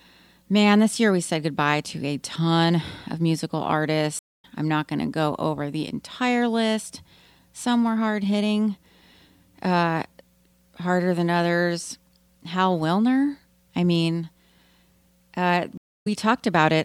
Man, this year we said goodbye to a ton of musical artists. I'm not going to go over the entire list. Some were hard hitting, uh, harder than others. Hal Willner, I mean, uh, we talked about it